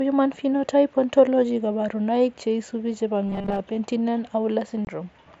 Human Phenotype Ontology kaborunoik cheisubi chebo miondop Penttinen Aula syndrome.